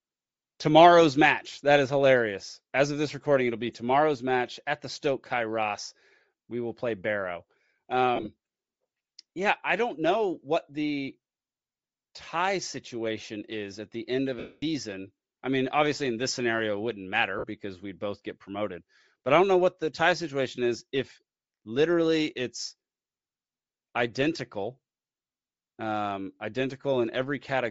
tomorrow's match. That is hilarious. As of this recording, it'll be tomorrow's match at the STōK Cae Ras. We will play Barrow. Um, yeah, I don't know what the tie situation is at the end of season. I mean, obviously, in this scenario, it wouldn't matter because we'd both get promoted. But I don't know what the tie situation is if literally it's identical, um, identical in every